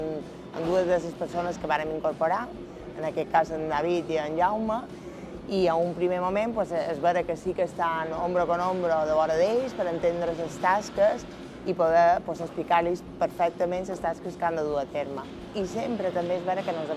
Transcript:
en, en dues de les persones que vàrem incorporar, en aquest cas en David i en Jaume, i a un primer moment pues, es veure que sí que estan ombro con ombro de vora d'ells per entendre les tasques i poder pues, explicar-los perfectament les tasques que han de dur a terme. I sempre també és vera que ens